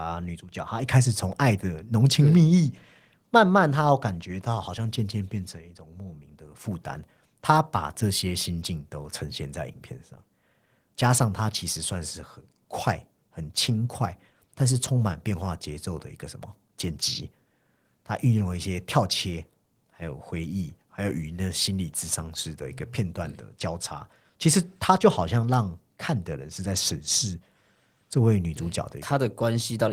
达女主角，她一开始从爱的浓情蜜意，慢慢她感觉到好像渐渐变成一种莫名的负担。他把这些心境都呈现在影片上，加上他其实算是很快、很轻快。但是充满变化节奏的一个什么剪辑，它运用了一些跳切，还有回忆，还有与那心理智商式的一个片段的交叉。其实它就好像让看的人是在审视这位女主角的她的关系到